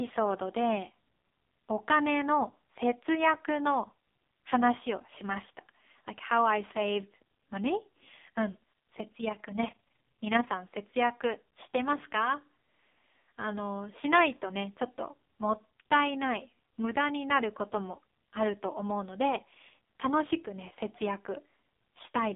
ソードで、お金の節約の話をしました。Like how I save money? うん、節約ね。皆さん節約してますかあの、しないとね、ちょっともったいない、無駄になることもあると思うので、楽しくね、節約したい